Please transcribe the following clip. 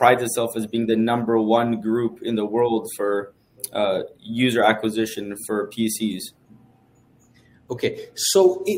prides itself as being the number one group in the world for uh, user acquisition for PCs. Okay, so